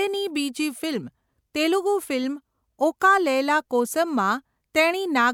બીજી ફિલ્મ, તેલુગુ ફિલ્મ ઓકા લૈલા કોસમમાં તેણી નાગા